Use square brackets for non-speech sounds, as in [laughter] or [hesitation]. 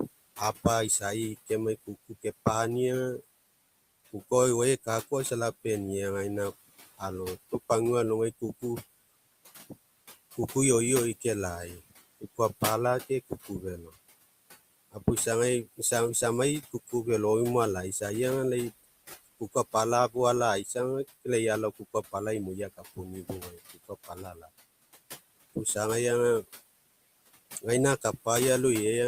apa aisai, kemai kuku kepa'ani ga, kuku agao euai eka sa lapenia, gaina [hesitation] pau pagua alogai, kuku ioi'ioi ke la'ai'i, kuku apala ke kuku velo. Gapuo isagai [hesitation] isamai kuku velomo ala'a. Gapuo isagai [hesitation] isamai kuku velomo ala'a. Isai ga lai, kuku apala fou ala'aisa ga, lai alao kuku apala imoi akapuni'i fou gai kuku apala ala'a. Fo isagai ga, gaina akapai aloiai